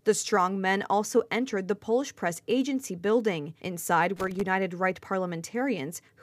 The strong men also entered the Polish press agency building. Inside were United Right parliamentarians